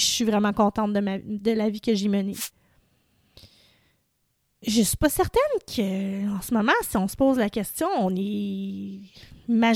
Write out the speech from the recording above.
je suis vraiment contente de, la vie que j'ai menée je suis pas certaine que en ce moment, si on se pose la question, on est